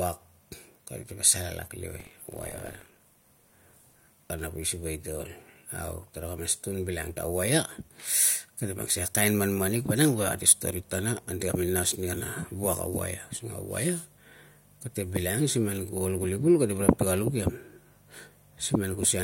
kate pasal alak luai vanang kana poi siva ite ol. Au taraka mas tun bilangang ta waia kate mang sikei a kain manmanik we ate story tatana anti kami nas ni kana wak a waia. Using a waia kate bilangang si man ku ol kuli vul kate boro inap ti ka luk iam si man ku siang